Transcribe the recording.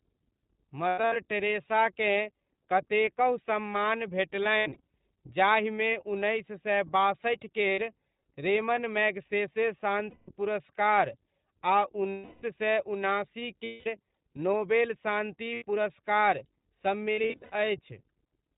Mother टेरेसाकेँ कतेकहु सम्मान भेटलनि जाहिमे उन्नैस सय बासठि केर रेमन मैग्सेसे शान्ति पुरस्कार आ सय उन्नासी केर नोबेल शान्ति पुरस्कार सम्मिलित अछि।